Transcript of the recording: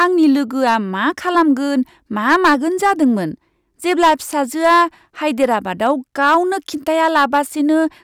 आंनि लोगोआ मा खालामगोन मा मागोन जादोंमोन, जेब्ला फिसाजोआ हायदेराबादआव गावनो खिन्थायालाबासिनो